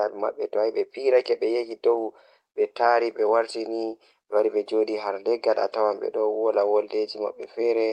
ma Tawa e laawol politik, vote ndiyam e hakkunde caɗeele ɓe. Ko sabu hakkunde e election, yimɓe foti heɓugol farɗe, kala moƴƴi foti yewtude laawol tawa hayɓe. Kono, wano waɗde vote,